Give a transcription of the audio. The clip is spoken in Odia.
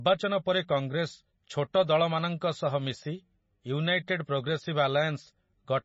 ନିର୍ବାଚନ ପରେ କଂଗ୍ରେସ ଛୋଟ ଦଳମାନଙ୍କ ସହ ମିଶି ୟୁନାଇଟେଡ୍ ପ୍ରୋଗ୍ରେସିଭ୍ ଆଲାଏନ୍ସ